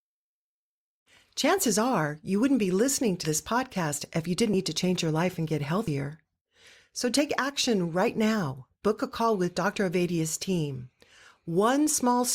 Chances are you wouldn't be listening to this podcast if you didn't need to change your life and get healthier. So take action right now book a call with Dr. Ovadia's team. One small